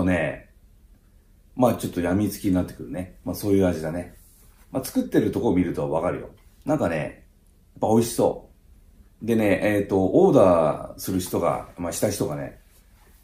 ね、まあちょっと病みつきになってくるね。まあそういう味だね。まあ、作ってるとこを見るとわかるよ。なんかね、やっぱ美味しそう。でね、えっ、ー、と、オーダーする人が、まあした人がね、